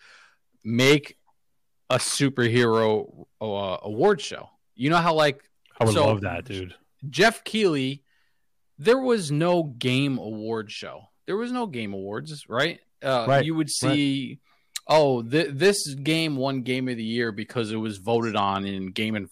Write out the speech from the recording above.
Make a superhero uh, award show. You know how like I would so love that, dude. Geoff Keighley, there was no game award show. There was no game awards, right? Uh, right. You would see, right. oh, th- this game won game of the year because it was voted on in Game